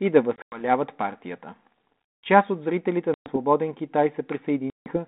и да възхваляват партията. Част от зрителите Свободен Китай се присъединиха